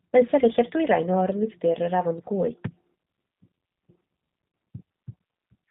Mae'n sefyll i'r dwyrain o orlifdir yr Afon Gwy.